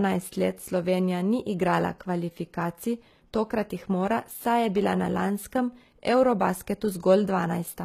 dvanajst let Slovenija ni igrala kvalifikacij, tokrat jih mora, saj je bila na lanskem eurobasketu zgolj dvanajsta.